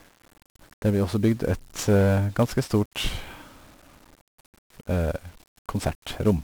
Det blir også bygd et ganske stort konsertrom.